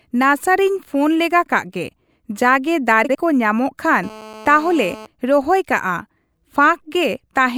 ᱱᱟᱨᱥᱟᱨᱤᱧ phone ᱞᱮᱜᱟ ᱠᱟᱜ ᱜᱮ, ᱡᱟ ᱜᱮ ᱫᱟᱨᱮ ᱠᱚ ᱧᱟᱢᱚᱜ ᱠᱷᱟᱱ, ᱛᱟᱞᱦᱮᱧ ᱨᱚᱦᱚᱭ ᱠᱟᱜᱼᱟ ᱾ ᱯᱷᱟᱠ ᱜᱮ ᱛᱟᱦᱮᱱ